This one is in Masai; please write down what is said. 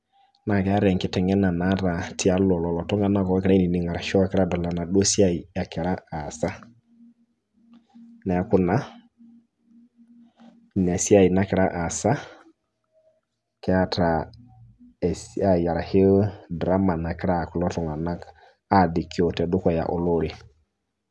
naaketa enkiteng'ena naata tialo lolo tung'anak ogira ainining' arashu adol enaduo siai egira aasa. Neaku naa inasiai nagira aasa keata esiai arashuu drama nagira kulo tung'anak aalikio tedukuya olorere.